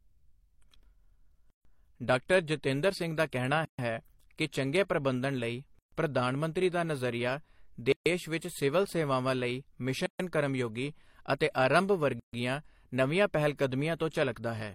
Doctor Jitendra Singh ਦਾ ਕਹਿਣਾ ਹੈ ਕਿ ਚੰਗੇ ਪ੍ਰਬੰਧਨ ਲਈ ਪ੍ਰਧਾਨ ਮੰਤਰੀ ਦਾ ਨਜ਼ਰੀਆ ਦੇਸ਼ ਵਿੱਚ ਸਿਵਲ ਸੇਵਾਵਾਂ ਲਈ ਮਿਸ਼ਨ ਕਰਮਯੋਗੀ ਅਤੇ ਆਰੰਭ ਵਰਗੀਆਂ ਨਵੀਆਂ ਪਹਿਲਕਦਮੀਆਂ ਤੋਂ ਝਲਕਦਾ ਹੈ।